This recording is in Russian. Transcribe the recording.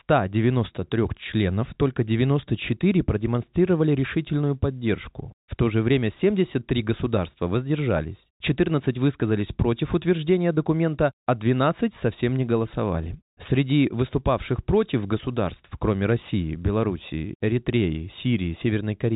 193 членов только 94 продемонстрировали решительную поддержку. В то же время 73 государства воздержались, 14 высказались против утверждения документа, а 12 совсем не голосовали. Среди выступавших против государств, кроме России, Белоруссии, Эритреи, Сирии, Северной Кореи